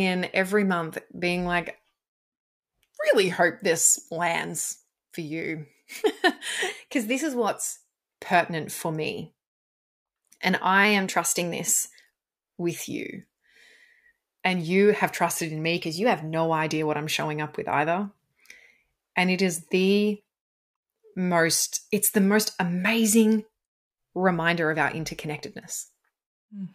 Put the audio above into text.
in every month being like, really hope this lands for you because this is what's pertinent for me. And I am trusting this with you. And you have trusted in me because you have no idea what I'm showing up with either. And it is the most, it's the most amazing reminder of our interconnectedness. Mm.